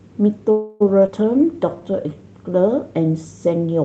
Mentholatum Doctor Oetker and Ssangyong